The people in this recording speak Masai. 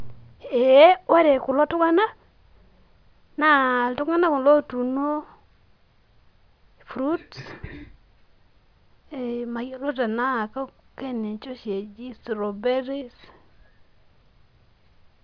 Ee ore kulo tung'anak, naa iltung'anak kulo otuuno fruits, mayiolo tenaa keninche oshi eji strawberries.